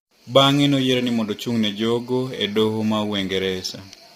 Bang`e noyiere mondo ochung`ne jogo e doho ma Uingereza.